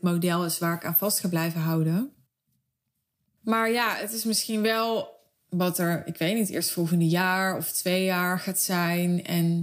model is waar ik aan vast ga blijven houden. Maar ja, het is misschien wel wat er, ik weet niet, eerst volgende jaar of twee jaar gaat zijn. En